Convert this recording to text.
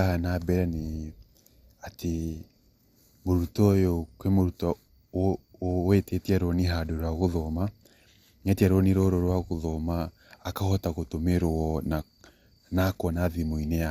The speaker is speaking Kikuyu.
haha na mbere nĩ atĩ mũrutwo ũyũ, kwĩ mũrutwo wĩtĩtie roni handũ rwa gũthoma, na etia roni rũrũ rwa gũthoma, akahota gũtũmĩrwo na akona thimũ-inĩ